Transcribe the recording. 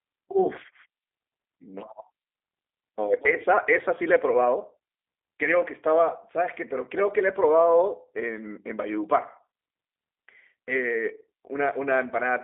Uf, no. No, esa, esa sí la he probado. Creo que estaba, ¿sabes qué? Pero creo que la he probado en, en Valledupar. Eh, una, una empanada